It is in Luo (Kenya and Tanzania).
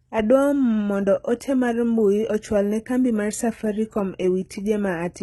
Adwao mondo ote mar mbui ochwal ne kambi mar safaricom ewi tije ma